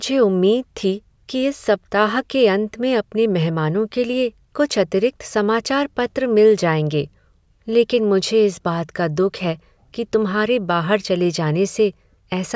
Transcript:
मुझे उम्मीद थी कि इस सप्ताह के अंत में अपने मेहमानों के लिए कुछ अतिरिक्त समाचार पत्र मिल जाएंगे, लेकिन मुझे इस बात का दुख है कि तुम्हारे बाहर चले जाने से ऐसा